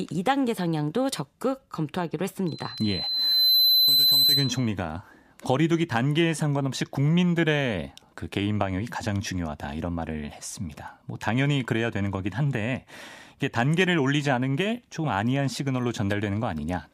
2단계 상향도 적극 검토하기로 했습니다. 예. 오늘도 정세균 총리가 거리두기 단계에 상관없이 국민들의 그 개인 방역이 가장 중요하다 이런 말을 했습니다. 뭐 당연히 그래야 되는 거긴 한데 이게 단계를 올리지 않은 게좀아니한 시그널로 전달되는 거 아니냐